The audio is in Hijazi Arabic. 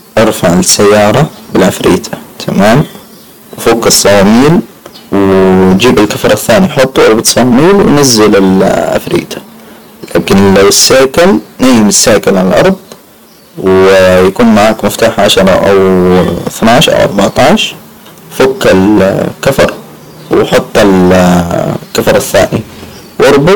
أرفع السيارة بالعفريتة تمام وفك الصواميل و جيب الكفر الثاني حطه وأربط صواميل ونزل ال العفريتة، لكن لو السيكل نيم السيكل على الأرض و يكون معاك مفتاح عشرة أو اثنى عشر أو اربعة عشر فك الكفر وحط ال- الكفر الثاني. واربط